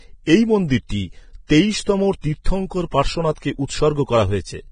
এই মন্দিরটি তেইশতম তীর্থঙ্কর পার্শ্বনাথকে উৎসর্গ করা হয়েছে।